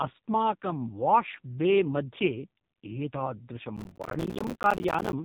अस्माकं वाश् बे मध्ये एतादृशं वरणीयं कार्यानम्